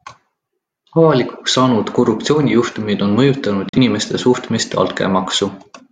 Avalikuks saanud korruptsioonijuhtumid on mõjutanud inimeste suhtumist altkäemaksu.